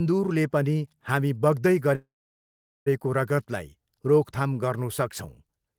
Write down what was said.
सिन्दुरले पनि हामी बग्दै गरेको रगतलाई रोकथाम गर्नु सक्छौँ।